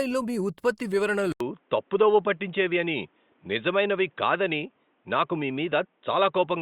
మీ ఉత్పత్తి వివరణలు తప్పుదోవ పట్టించేవి అని, నిజమైనవి కాదని నాకు మీ మీద చాలా కోపంగా